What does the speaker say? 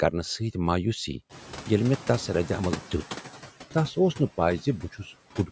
کرنہٕ سۭتۍ مایوسی ییٚلہ مےٚ تس ردعمل دیت۔ تس اوس نہٕ پے ز بہٕ چھس فوڈ